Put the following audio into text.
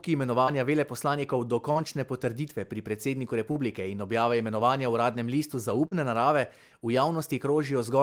imenovanja veleposlanikov do končne potrditve pri predsedniku republike in objave imenovanja v uradnem listu zaupne narave, v javnosti krožijo zgolj